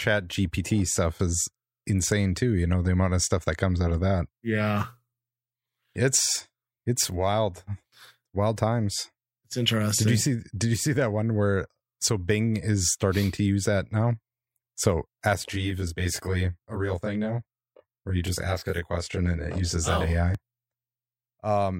Chat GPT stuff is insane too. You know the amount of stuff that comes out of that. Yeah, it's it's wild, wild times. It's interesting. Did you see? Did you see that one where so Bing is starting to use that now? So Ask Jeeves is basically a real thing now, where you just ask it a question and it uses that oh. AI. Um,